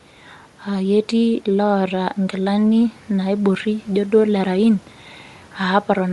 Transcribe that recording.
aa ketii iloota inkilani naibori nijo duo lerayiin, aa apron